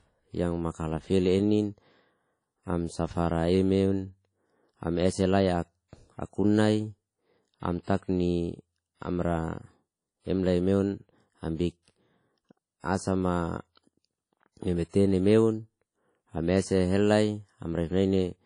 yang makala feli enin am safarai meun, am ese lai akunnai am takni amra emlei meun ambik asama memeteni meun am ese helai amra refreini